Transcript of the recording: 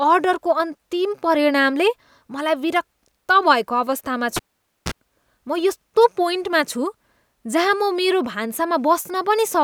अर्डरको अन्तिम परिणामले मलाई विरक्त भएको अवस्थामा म यस्तो पोइन्टमा छु जहाँ म मेरो भान्सामा बस्न पनि